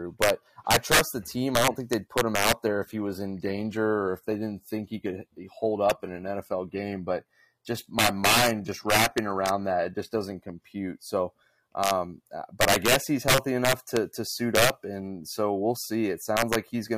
But I trust the team. I don't think they'd put him out there if he was in danger or if they didn't think he could hold up in an NFL game. But just my mind just wrapping around that, it just doesn't compute. So, um, uh, but I guess he's healthy enough to, to suit up. And so we'll see. It sounds like he's going